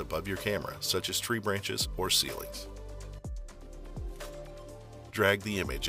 above your camera, such as tree branches or ceilings. Drag the image